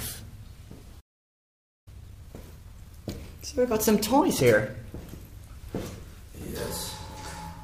So we've got some toys here. Yes.